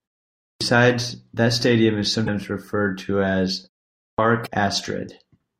Besides, that stadium is sometimes referred to as "Parc Astrid".